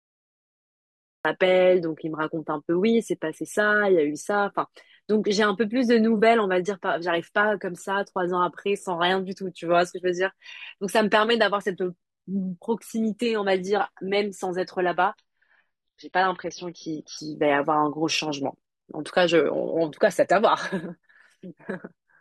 s'appelle, donc ils me racontent un peu oui, c'est passé ça, il y a eu ça. Enfin, donc j'ai un peu plus de nouvelles, on va dire. par- J'arrive pas comme ça trois ans après sans rien du tout. Tu vois ce que je veux dire? Donc ça me permet d'avoir cette proximité, on va dire, même sans être là-bas. J'ai pas l'impression qu'il qu'il va y avoir un gros changement. En tout cas, je, en, en tout cas, c'est à voir.